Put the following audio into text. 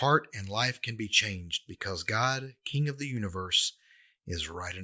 heart and life can be changed because God, King of the universe, is right in